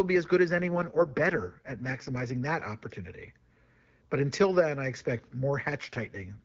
be as good as anyone or better at maximizing that opportunity. But until then, I expect more hatch tightening